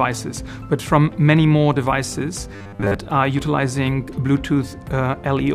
devices, but from many more devices that are utilizing Bluetooth uh, LE